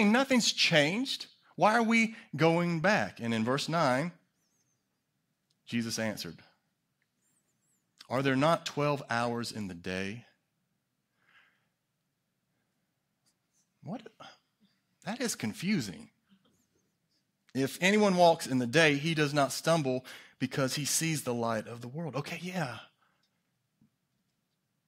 nothing's changed. Why are we going back? And in verse 9, Jesus answered, Are there not 12 hours in the day? What? That is confusing. If anyone walks in the day, he does not stumble because he sees the light of the world. Okay, yeah.